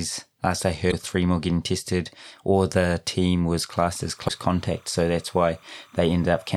as I heard, with three more getting tested, or the team was classed as close contact. So that's why they ended up